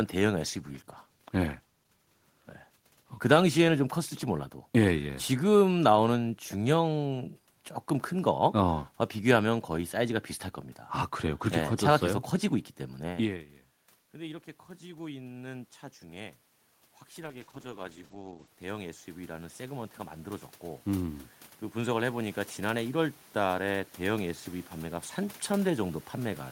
대형 SUV일까? 예. 어, 그 당시에는 좀 컸을지 몰라도 예, 예. 지금 나오는 중형 조금 큰 거와 어. 비교하면 거의 사이즈가 비슷할 겁니다. 아 그래요? 그렇게 네, 커졌어요? 차가 계속 커지고 있기 때문에. 예 예. 근데 이렇게 커지고 있는 차 중에 확실하게 커져가지고 대형 SUV라는 세그먼트가 만들어졌고 음. 그 분석을 해보니까 지난해 1월달에 대형 SUV 판매가 3천 대 정도 판매가